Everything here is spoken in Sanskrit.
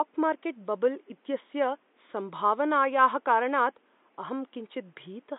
मार्केट् बबल् इत्यस्य सम्भावनायाः कारणात् अहं किञ्चित् भीतः